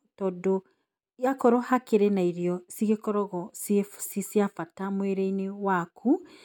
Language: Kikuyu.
tondũ, akorwo hakĩrĩ na irio cigĩkoragwo cicia bata mwĩrĩ -inĩ waku